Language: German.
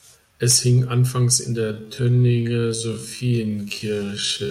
Es hing anfangs in der Tönninger Sophienkirche.